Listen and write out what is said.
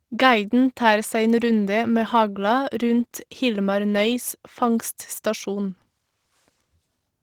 Guiden tar seg en runde med hagla rundt Hilmar Nøis' fangststasjon.